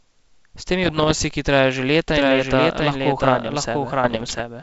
S temi odnosi, ki trajajo že leta in leta, lahko ohranjam sebe.